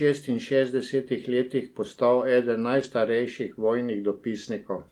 šestinšestdesetih letih postal eden najstarejših vojnih dopisnikov.